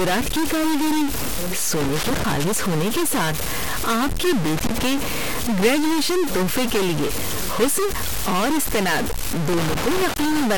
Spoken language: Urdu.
زیورات کی کاریگری، سونے کے خالص ہونے کے ساتھ آپ کی بیٹی کے گریجویشن تحفے کے لیے حسن اور استناد دونوں کو یقینی